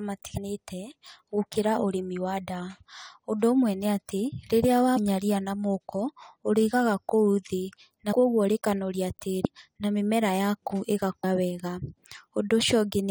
matiganĩte gũkĩra ũrĩmi wa ndawa, ũndũ ũmwe nĩatĩ, rĩrĩa wamunya ria na moko, ũrĩigaga kũu thĩĩ, na koguo rĩkameria tĩri, na mĩmera yaku ĩgakũra wega, ũndũ ũci ũngĩ